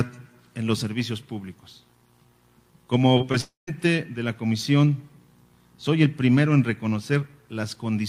en los servicios públicos. Como presidente de la Comisión soy el primero en reconocer las